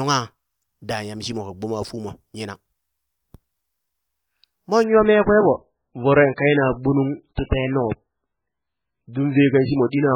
yoka da yamshimo ka gboma fumo yina, mon yo mekwe ɓo voron kaina gbunung ti tee noob dumve kan shimo ɗina